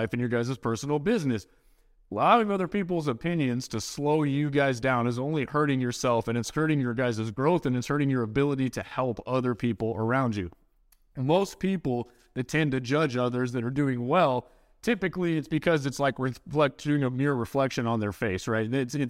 life and your guys' personal business allowing other people's opinions to slow you guys down is only hurting yourself and it's hurting your guys' growth and it's hurting your ability to help other people around you. And most people that tend to judge others that are doing well, typically it's because it's like reflecting a mere reflection on their face, right? It's, it's